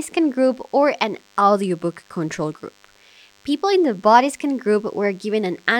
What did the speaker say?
scan group or an audiobook control group people in the body scan group were given an